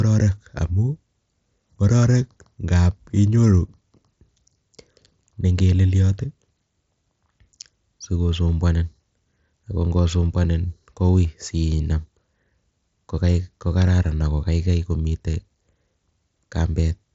ngororek amun ngororek ngap inyoru ne ingeleliot sikosumbuanin, ako sumbuanin koui sinam ko kararan ako kaikai komitei kambet